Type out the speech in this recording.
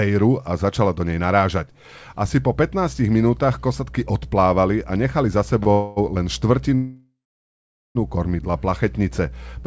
Madejru a začala do nej narážať. Asi po 15 minútach kosatky odplávali a nechali za sebou len štvrtinu kormidla plachetnice, pričom posádke sa podarilo vrátiť na